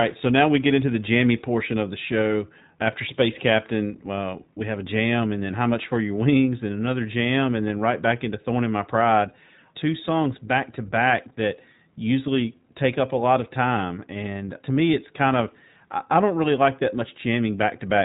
right, so now we get into the jammy portion of the show. After Space Captain, well, we have a jam, and then How Much for Your Wings, and another jam, and then right back into Thorn in My Pride. Two songs back to back that usually take up a lot of time. And to me, it's kind of I don't really like that much jamming back to back,